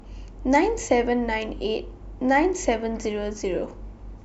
nine seven nine eight nine seven Zero Zero